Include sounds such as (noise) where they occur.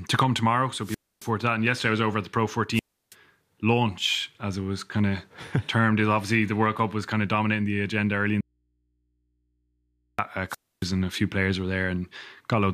to come tomorrow. So, forward to that. And yesterday I was over at the Pro 14 launch, as it was kind of (laughs) termed. Is obviously the World Cup was kind of dominating the agenda early in ca- uh, and a few players were there, and got loads